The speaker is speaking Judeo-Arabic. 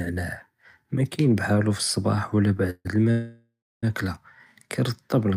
בּאלנַעְנַאע, מא כַּאיְן בּחַאלו פִי אֶצּבַּאח ולא בּעְד אֶלמַאכְּלַה, כִּירְטִבּ